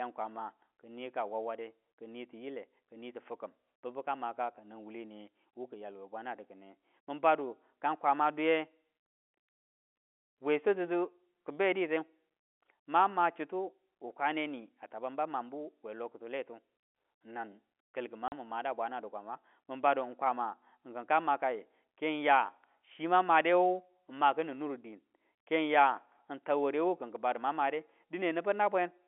kwama kini ka wawade, ki nitu yile kinitu fikim bibu ka maka kanang wuwule niye wu kiyal we bwana di kine. Min badu ka kwma duiye we swatitu kibeditu mang ma chitu wukane ni a tabanba manbuwe lokitule tu, nang kalki mangu min mada bwana di kwama, min badu kwama kinka makayu kenya chi mang madewu ng ma kini nuru din kenya ng tan warewu kin ki ki badu mang made, dine nibu nabwen